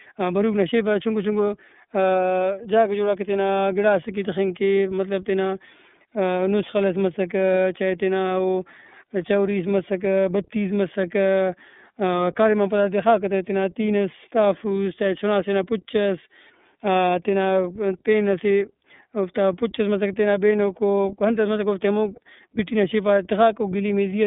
بروک نا شیفا چنکو چنکو جاگہ جوڑاکہ تینا گڑاسیکہ تخنگ کہ مطلب تینا نسخل ئس مسکہ چائے تینا او چوریس مسکہ بتیس مسکہ کاریمان پدا تخاکہ تا تینا تِینس تافوس چائے چُھناسے نا پُچ ئس تینا پین اسہ اوفتا پُچ ئس مسکہ تینا بینوکو انتس مسکہ اوفتے ہمو بِٹی نازیہا تخاکہ او گلیم ئے زیہاتہ